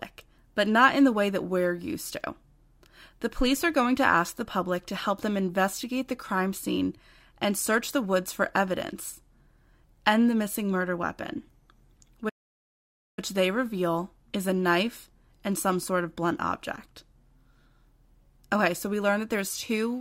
but not in the way that we're used to. The police are going to ask the public to help them investigate the crime scene and search the woods for evidence and the missing murder weapon, which they reveal is a knife and some sort of blunt object. Okay, so we learn that there's two